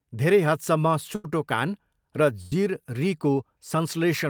धेरै हदसम्म सोटोकान र जिर रीको संश्लेषण